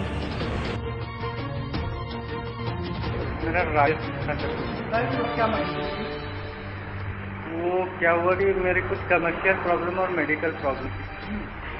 राजेश वो क्या हुआ कि मेरे कुछ कमर्शियल प्रॉब्लम और मेडिकल प्रॉब्लम थी